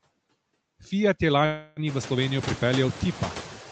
Fiat je lani v Slovenijo pripeljal tipa.